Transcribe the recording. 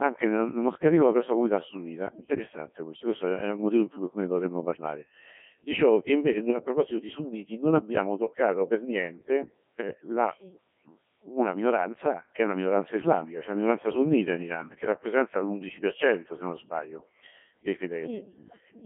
anche nella moschea di Roma presso la comunità sunnita. Interessante questo, questo è un motivo in più per cui ne dovremmo parlare. Dicevo che invece a proposito di sunniti non abbiamo toccato per niente eh, la, sì. una minoranza che è una minoranza islamica, cioè la minoranza sunnita in Iran che rappresenta l'11% se non sbaglio dei fedeli. Sì,